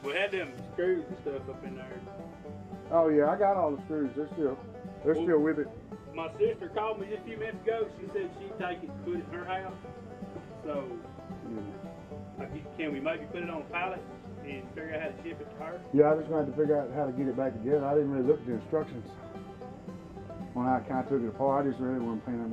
We had them screws and stuff up in there. Oh yeah, I got all the screws. They're still, they're well, still with it. My sister called me just a few minutes ago. She said she'd take it and put it in her house. So, yeah. can we maybe put it on a pallet and figure out how to ship it to her? Yeah, I just going to to figure out how to get it back together. I didn't really look at the instructions when I kind of took it apart. I just really wasn't paying that